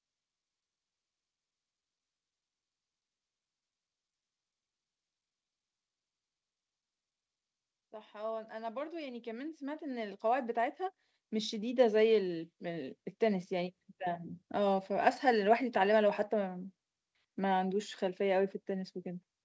صح اه انا برضو يعني كمان سمعت ان القواعد بتاعتها مش شديدة زي ال- ال- التنس يعني ف- اه فاسهل الواحد يتعلمها لو حتى ما ما عندوش خلفية قوي في التنس وكده